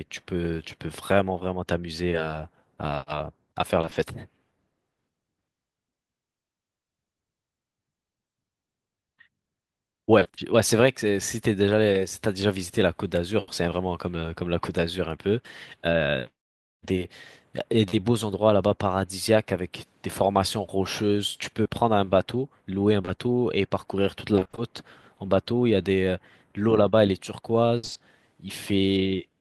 tu peux tu peux vraiment vraiment t'amuser à à à à faire la fête. Ouais, j- ouais, c'est vrai que c'est- si t'es déjà, allé- si t'as déjà visité la Côte d'Azur, c'est vraiment comme, euh, comme la Côte d'Azur un peu. Euh, des, il y a des beaux endroits là-bas paradisiaques avec des formations rocheuses. Tu peux prendre un bateau, louer un bateau et parcourir toute la côte en bateau. Il y a des, euh, l'eau là-bas, elle est turquoise. Il fait,